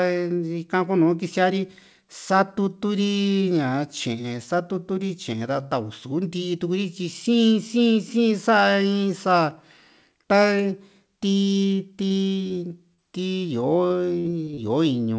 ika kunu kisiari satutu ri ñaa tye´e satutu ri tye+ en ta ii su ntii tu´ri tyi sii sii´n sa´a in sáa taa ti ti ti yó´o iñu